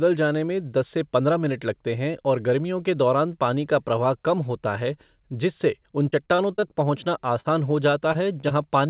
जाने में दस से पंद्रह मिनट लगते हैं और गर्मियों के दौरान पानी का प्रवाह कम होता है, जिससे उन चट्टानों तक पहुँचना आसान हो जाता है जहाँ पानी